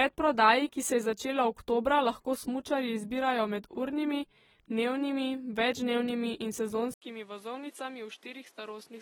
predprodaji, ki se je začela oktobra lahko smučarji izbirajo med urnimi, dnevnimi, večdnevnimi in sezonskimi vozovnicami v štirih starostnih